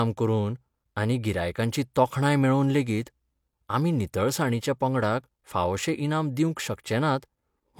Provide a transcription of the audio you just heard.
करून आनी गिरायकांची तोखणाय मेळोवन लेगीत आमी नितळसाणीच्या पंगडाक फावशें इनाम दिवंक शकचे नात